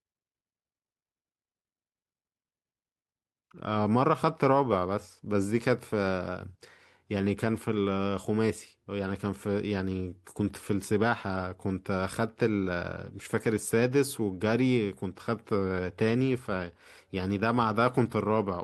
آه، مرة خدت رابع بس بس دي كانت في يعني كان في الخماسي يعني كان في يعني كنت في السباحة كنت خدت ال مش فاكر السادس والجري كنت خدت تاني ف يعني ده مع ده كنت الرابع